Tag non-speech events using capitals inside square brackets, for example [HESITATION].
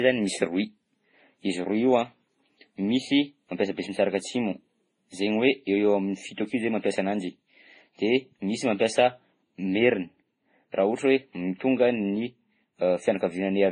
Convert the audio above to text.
zany misy roy, izy roy io a misy mampisa besimisaraka atsimo zaigny hoe eo ho eo am'fito akeo zay mampiasa ananjy de misy mampiasa merina, raha ohatra hoe m- tonga ny [HESITATION] fianakaviananay